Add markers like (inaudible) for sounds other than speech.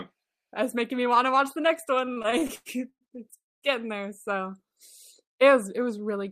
that's making me want to watch the next one (laughs) like it's getting there so it was it was really